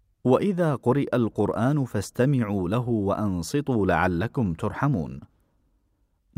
واذا قرئ القران فاستمعوا له وانصتوا لعلكم ترحمون